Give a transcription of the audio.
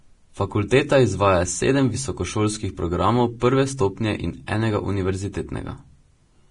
Fakulteta izvaja sedem visokošolskih programov prve stopnje in enega univerzitetnega.